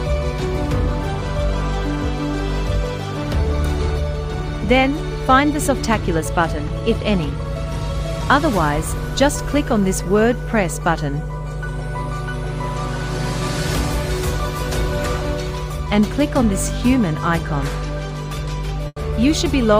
Then, find the Softaculous button, if any. Otherwise, just click on this WordPress button and click on this human icon. You should be logged